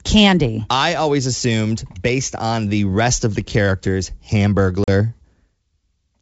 candy. I always assumed, based on the rest of the characters, Hamburglar,